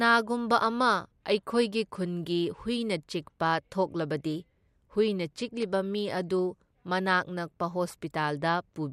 ꯀꯅꯥꯒꯨꯝꯕ ꯑꯃ ꯑꯩꯈꯣꯏꯒꯤ ꯈꯨꯟꯒꯤ ꯍꯨꯏꯅ ꯆꯤꯛꯄ ꯊꯣꯛꯂꯕꯗꯤ ꯍꯨꯏꯅ ꯆꯤꯛꯂꯤꯕ ꯃꯤ ꯑꯗꯨ ꯃꯅꯥꯛ ꯅꯛꯄ ꯍꯣꯁꯄꯤꯇꯥꯜꯗ